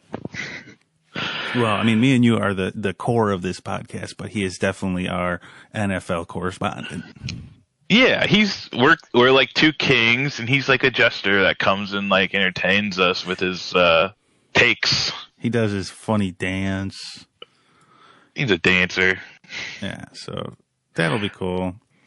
well, I mean, me and you are the the core of this podcast, but he is definitely our NFL correspondent. Yeah, he's we're we're like two kings, and he's like a jester that comes and like entertains us with his uh, takes. He does his funny dance. He's a dancer. Yeah, so that'll be cool.